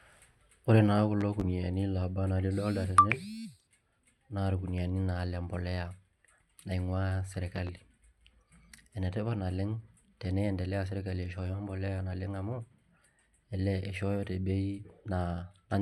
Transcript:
Ore naa kulo kuniyiani loobaa enaa lidolita tene naa irkuniyiani naa le mbolea naing'uaa sirkali, enetipat naleng' teniendelea sirkali aishooyo embolea naleng' amu ele ishooyo te bei naa